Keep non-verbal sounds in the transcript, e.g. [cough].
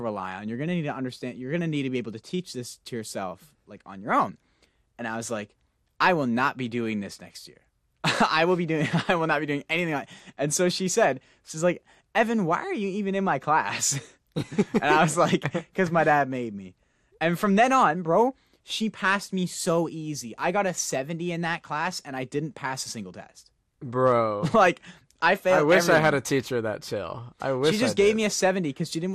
rely on. You're gonna need to understand. You're gonna need to be able to teach this to yourself, like on your own. And I was like, I will not be doing this next year. [laughs] I will be doing. [laughs] I will not be doing anything. Like, and so she said, she's like, Evan, why are you even in my class? [laughs] and I was like, because my dad made me. And from then on, bro, she passed me so easy. I got a 70 in that class and I didn't pass a single test. Bro. [laughs] like I failed. I wish everything. I had a teacher that chill. I wish she just I gave did. me a 70 because she didn't